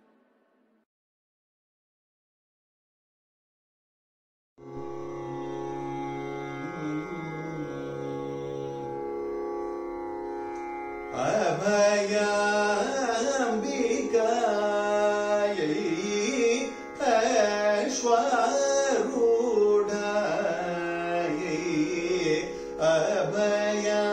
Maya.